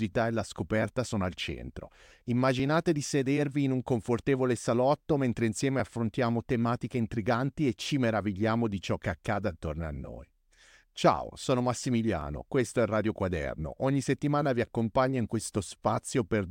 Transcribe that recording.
e la scoperta sono al centro. Immaginate di sedervi in un confortevole salotto mentre insieme affrontiamo tematiche intriganti e ci meravigliamo di ciò che accade attorno a noi. Ciao, sono Massimiliano, questo è Radio Quaderno. Ogni settimana vi accompagno in questo spazio per